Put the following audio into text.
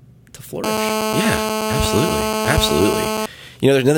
to flourish. Yeah, absolutely. Absolutely. You know, there's another